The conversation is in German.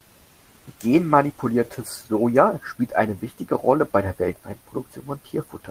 Genmanipuliertes Soja spielt eine wichtige Rolle bei der weltweiten Produktion von Tierfutter.